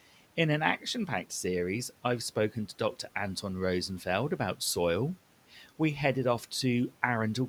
In an action packed series, I've spoken to Dr. Anton Rosenfeld about soil. We headed off to Arundel